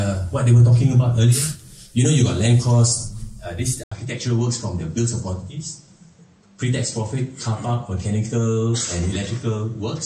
uh, what they were talking about earlier. You know, you got land costs. Uh, this is the architectural works from the bill of quantities pre-tax profit, car park, mechanical and electrical works